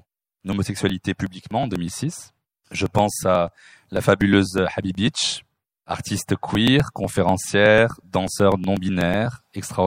homosexualité publiquement en 2006. Je pense à la fabuleuse Habibitch, artiste queer, conférencière, danseur non binaire,